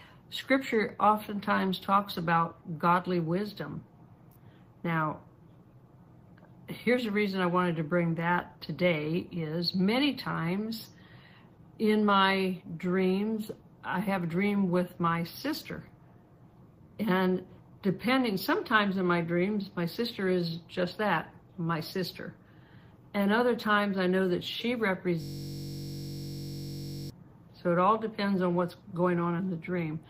Scripture oftentimes talks about godly wisdom. Now, here's the reason I wanted to bring that today is many times in my dreams, I have a dream with my sister. And depending, sometimes in my dreams, my sister is just that, my sister. And other times I know that she represents So it all depends on what's going on in the dream.